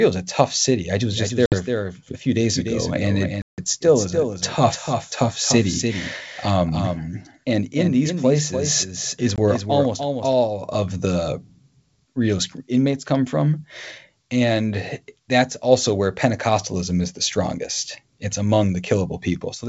a tough city. I was just there a few days ago, and it it still is a tough, tough city. Um, and in these places, is where almost all of the Rios inmates come from. And that's also where Pentecostalism is the strongest. It's among the killable people. So